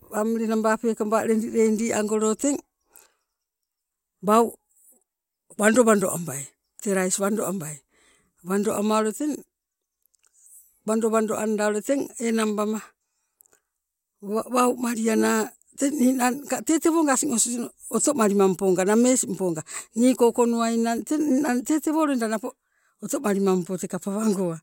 amili naba lediledi angolo teng wau wandowando abai tee lais wando abai, wando ama ule teng, wandowando anda ule teng enangbama wauwau maliana teng ninangka tewonga osinoke otomalimampo namesimponga, niiko konuwainang teng ninang tee tewo otomalimampo teka pawangoa